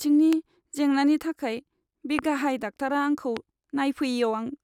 आथिंनि जेंनानि थाखाय बे गाहाय डाक्टारआ आंखौ नायफैयैयाव आं